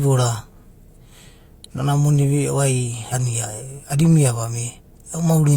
vo ra nana monni veo. ai vagavanania e. adi mia vamia. e’u maurina